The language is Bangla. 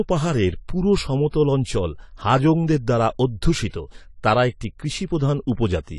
পাহাড়ের পুরো সমতল অঞ্চল হাজংদের দ্বারা অধ্যুষিত, তারা একটি কৃষিপ্রধান উপজাতি।